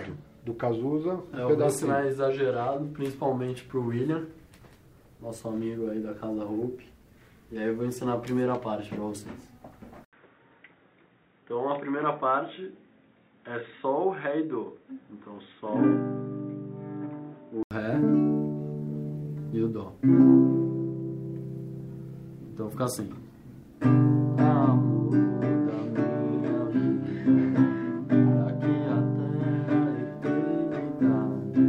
do Cazuza. é, eu vou ensinar exagerado, principalmente para o William, nosso amigo aí da Casa Hope. E aí eu vou ensinar a primeira parte para vocês. Então a primeira parte é Sol, Ré e Dó. Então Sol, o Ré e o Dó. Então fica assim.